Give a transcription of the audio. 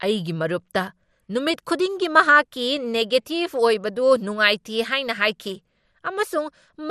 ꯑꯩꯒꯤ ꯃꯔꯨꯞꯇ ꯅꯨꯃꯤꯠ ꯈꯨꯗꯤꯡꯒꯤ ꯃꯍꯥꯛꯀꯤ ꯅꯦꯒꯦꯇꯤꯕ ꯑꯣꯏꯕꯗꯨ ꯅꯨꯡꯉꯥꯏꯇꯦ ꯍꯥꯏꯅ ꯍꯥꯏꯈꯤ ꯑꯃꯁꯨꯡ